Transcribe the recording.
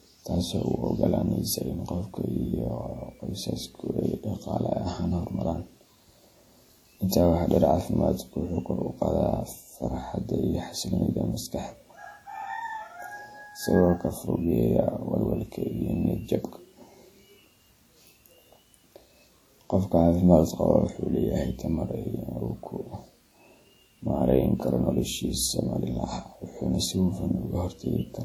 taasoo u oggolaanaysa in qofka iyo qoysasku ay dhaqaale ahaan horumaraan. Intaa waxaa dheer, caafimaadku wuxuu kor u qaadaa farxadda iyo xasiloonida maskaxda, isagoo ka fogeeya walwalka iyo niyadjabka. Qofka caafimaad qaba wuxuu leeyahay tamar uu ku maarayn karo noloshiisa maalinlaha ah, wuxuuna si hufan uga hortagi